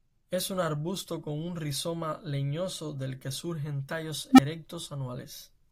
Es un arbusto con un rizoma leñoso del que surgen tallos erectos anuales.